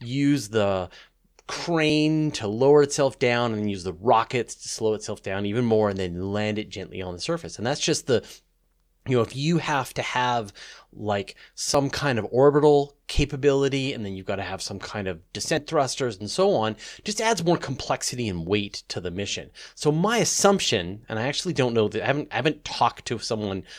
use the crane to lower itself down and use the rockets to slow itself down even more and then land it gently on the surface. And that's just the you know, if you have to have like some kind of orbital capability and then you've got to have some kind of descent thrusters and so on, just adds more complexity and weight to the mission. So my assumption, and I actually don't know that I haven't I haven't talked to someone